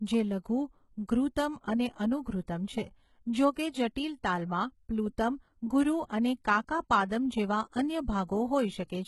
જે લધુ, ધૃત્તમ અને અનુધૃત્તમ છે, જોકે જટિલ તાલમાં પ્લુતમ, ગુરુ અને કાકાપાદમ જેવા અન્ય ભાગો હોઈ શકે